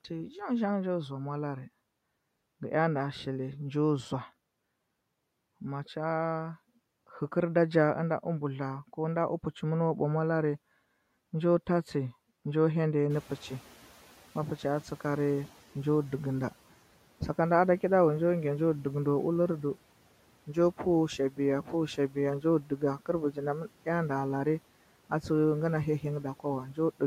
zangh zangh njo zoa molarɚ ngɚ nan da shili njo zoa ma cha hɚ fuɚ da ja inda a mbudla ndara upuchi mɚno bwa molarɚ no tatsi njo hyada nyi nɚ pechi ma pichi tsikary njo dɚkida saka nda ada ti kida wa njo gya njo dekida o ulirdu njo peu shabiya peu shabi ya njo dega kɚl begi nda nja nda lare a tseu hyahɚ da kwa wa njo